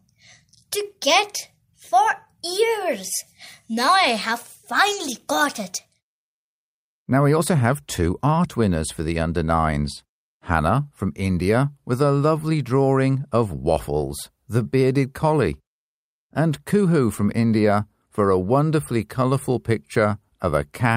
to get for years. Now I have finally got it. Now we also have two art winners for the under nines. Hannah from India with a lovely drawing of Waffles, the bearded collie, and Kuhu from India for a wonderfully colourful picture of a cat